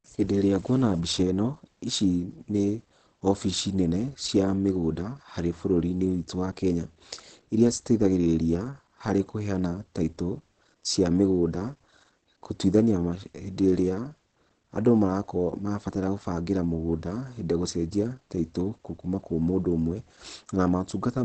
Hĩndĩ ĩrĩa nguona mbica ĩno, ici nĩ obici nene cia mĩgũnda harĩ bũrũri-inĩ witũ wa Kenya, iria citeithagĩrĩria harĩ kũheana title cia mĩgũnda, gũtuithania ma hĩndĩ ĩrĩa andũ marakorwo marabatara gũbangĩra mũgũnda hĩndĩ ya gũcenjia title kuuma kwi mũndũ ũmwe na motungata